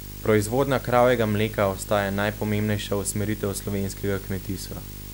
Proizvodnja kravjega mleka ostaja najpomembnejša usmeritev slovenskega kmetijstva.